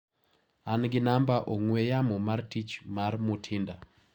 An gi namba ong'ue yamo mar tich mar Mutinda.